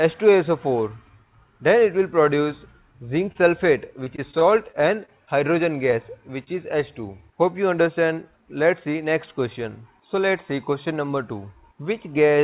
H2SO4 then it will produce zinc sulfate which is salt and hydrogen gas which is H2. Hope you understand. Let's see next question. So let's see question number 2. Which gas